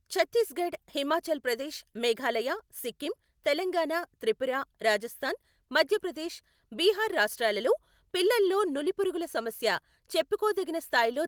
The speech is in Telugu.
ఛత్తీస్ఘడ్, హిమాచల్ ప్రదేశ్, మేఘాలయ, సిక్కిం, తెలంగాణ, త్రిపుర, రాజస్థాన్ , మధ్యప్రదేశ్, బీహార్ రాష్ట్రాలలో పిల్లల్లో నులిపురుగుల సమస్య చెప్పుకోదగిన స్థాయిలో